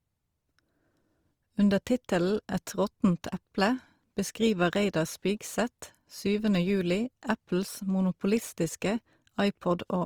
Under tittelen "Et råttent eple" beskriver Reidar Spigseth 7. juli Apples monopolistiske iPod- og